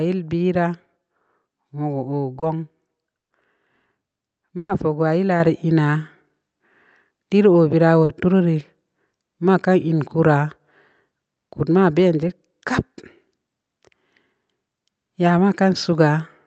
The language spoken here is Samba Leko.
yill biraa, wogu oo gong, maafogwaa yil ah rii yinaa, liri oo beuraa woreu tu ruu rii, maa kan in kuraa, kud maa ben jeh kap, ya maa kan sugaa,